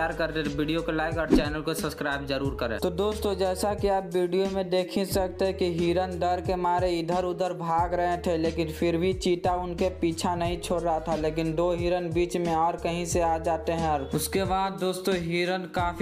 प्यार कर रहे वीडियो को लाइक और चैनल को सब्सक्राइब जरूर करें तो दोस्तों जैसा की आप वीडियो में देख ही सकते है की हिरन डर के मारे इधर उधर भाग रहे थे लेकिन फिर भी चीता उनके पीछा नहीं छोड़ रहा था लेकिन दो हिरन बीच में और कहीं से आ जाते हैं उसके बाद दोस्तों हिरन काफी